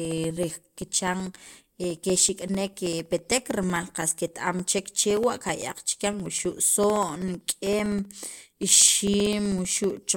rel kichan kexik'nek ke petek rimal qas ket- am chek chewa' kaya'q chikyan wuxu' so'n, k'em, ixiim wuxu'